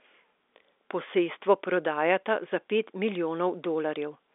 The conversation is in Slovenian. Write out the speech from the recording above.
Posestvo prodajata za pet milijonov dolarjev.